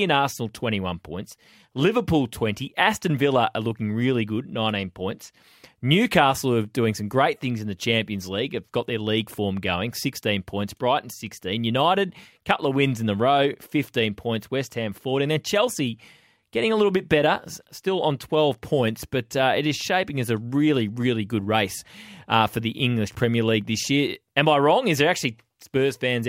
and Arsenal, 21 points. Liverpool, 20. Aston Villa are looking really good, 19 points. Newcastle are doing some great things in the Champions League, have got their league form going, 16 points. Brighton, 16. United, couple of wins in the row, 15 points. West Ham, 14. And Chelsea, getting a little bit better, still on 12 points, but uh, it is shaping as a really, really good race uh, for the English Premier League this year. Am I wrong? Is there actually Spurs fans